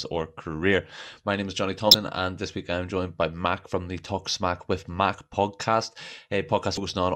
or career. My name is Johnny Thompson, and this week I'm joined by Mac from the Talk Smack with Mac podcast, a podcast focusing on